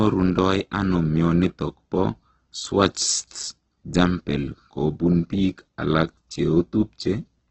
kinyorundoi anoo mionitok poo Schwartz jampel kobuun piik alak cheotupchee?